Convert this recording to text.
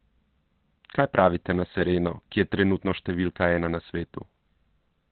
Kaj pravite na Sereno, ki je trenutno številka ena na svetu?